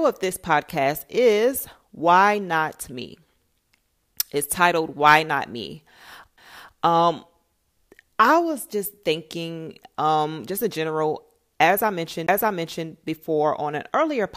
of this podcast is Why Not Me? It's titled Why Not Me? Um, I was just thinking, um, just in general, as I mentioned before on an earlier